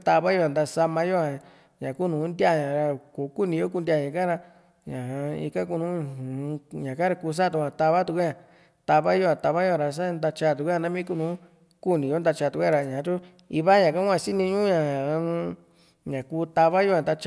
tava yoá ntasama yo´a ña kuu nùù ntiaña ra kuuni yo kuntia ñaka ra ñaa ika kuu nu uum ñaka ra kuu satuku´a tavatu kue´a tava yo´tava yo´a ra sa ntatyatukue´a nami kuni yo ntatyatukue ra ñatyu iva ñaka hua siniñu ñá´a ñakuu tava yo a ntatya